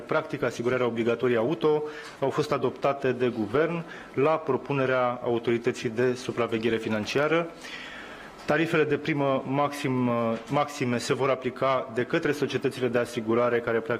practică asigurarea obligatorie auto au fost adoptate de guvern la propunerea Autorității de Supraveghere Financiară. Tarifele de primă maxim, maxime se vor aplica de către societățile de asigurare care